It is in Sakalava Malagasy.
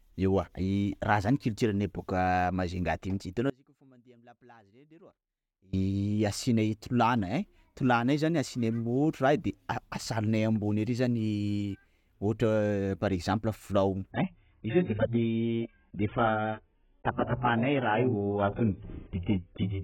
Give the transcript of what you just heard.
Ewa, ah raha zany culture nay boaka a Majunga aty mintsy, hitanao asinay tolàna ai, tolàna io zany asinay motro raha io de hasalinay ambony ary zany ohatra par exemple filao ein, io zany de efa de efa tapatapahinay raha io de atono de didididinay